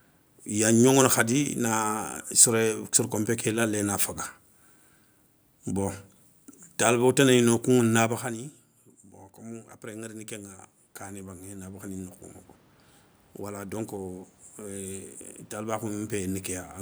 i ya gnoŋono khadi na soré sor konpé ké lalé na faga, bon talibo tanay no kouŋa nabakhani, bon komo apres ŋa rini keŋa kaané baŋa nabakhani nokhou wala donko éé talibakhou npéyé na kéya